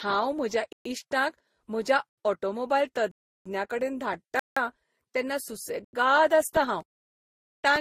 हांव म्हज्या इश्टांक म्हज्या ऑटोमोबाईल तज्ञा कडेन धाडटां तेन्ना सुसेगाद आसतां हांव. तांच्यो